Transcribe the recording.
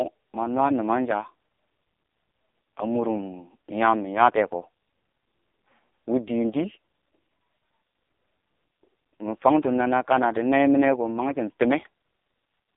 ma nwa nimansha a murun yam mɪ yate kɔ wɪɪn diindi mɪ tants kashɪ nana dɪ neyye mɪne kɔ